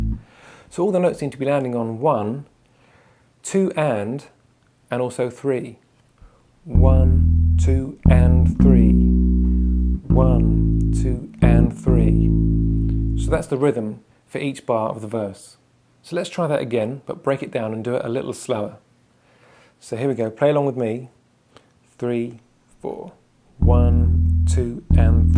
So all the notes seem to be landing on 1, 2 and, and also 3. 1, 2 and 3. 1, 2 and 3. So that's the rhythm for each bar of the verse. So let's try that again, but break it down and do it a little slower. So here we go, play along with me. Three, four, one, two, and